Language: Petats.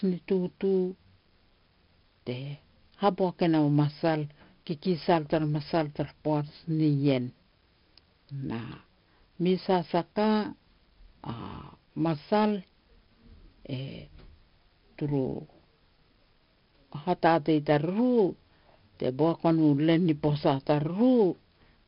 ni tutu, te haboak e nou masal kikisal tara masal tara poaj nien. Na mes has a ka a masal, e, turu hatatei tariru te boak ua nu len ni posa tariru,